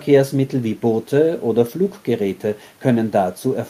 Verkehrsmittel wie Boote oder Fluggeräte können dazu